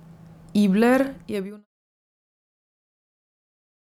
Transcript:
Ibler je bil najstarejši hrvaški akademik.